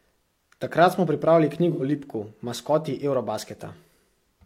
Takrat smo pripravljali knjigo o Lipku, maskoti eurobasketa.